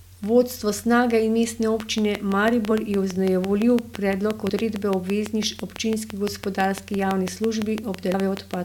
Vodstvo Snage in Mestne občine Maribor je vznejevoljil predlog uredbe o obvezni občinski gospodarski javni službi obdelave odpadkov.